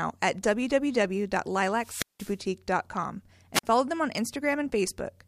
at www.lilacsageboutique.com and follow them on Instagram and Facebook